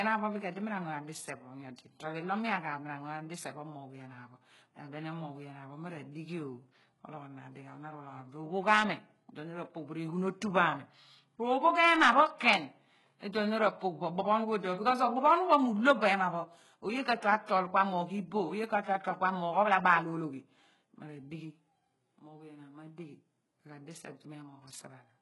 Onaan pho bin bu edi nui ro ngo ghan diseph, to robo ilo mi aghaaph mi ra ngo ghan diseph omogh awe enaan mi abeni. Oogh awe enaan mo ra deghi ro ologhonaan ghan ami dighaagh r ophogh am wua na ra pogh bo reghanom pho ami rophon ehna pho ken olum na ra pogh bo ku obophonu pho odi bo obophonu m/nho bo ehma pho kobo oye ka/ne kua told ku amogh iboh ku amogh ophalabaal ologhi mo raloghi omorgh awe enaan r'adighi iphen k'adiraph di mi amuogh oseph odi.